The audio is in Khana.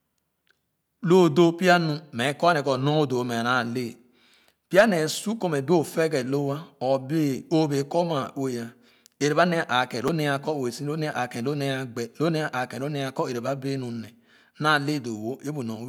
lo o doo pie nu mɛ kɔ a nee kɔ nu o doo amia mɛ a naa lɛɛ pya nee su kɔ mɛ bee o feeghe loo ah or bee o kɔ maa ue ɛra ba nee aKèn ned a kɔ ue si lo nee aakèn lo nee a gbee lo nee aakèn lo nee a kɔ ɛrɛba bee nu ne naa le doo wo é bu nyor-ue